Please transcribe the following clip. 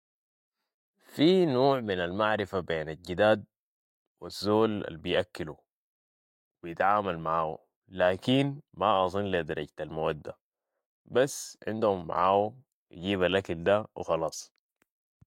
في نوع من المعرفة بين الجداد و الزول البيأكيلو ، و بيتعامل معاو لكن ما اظن لدرجة المودة. بس عدهم معاو يجب الاكل ده و خلاص